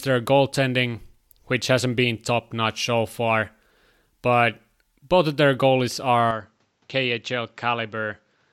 their goaltending, which hasn't been top notch so far, but both of their goalies are KHL caliber,